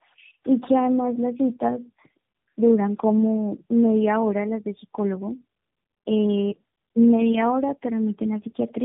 Y que además las citas duran como media hora, las de psicólogo eh, media hora te remiten a psiquiatría